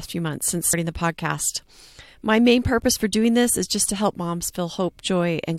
few months since starting the podcast. My main purpose for doing this is just to help moms feel hope, joy, and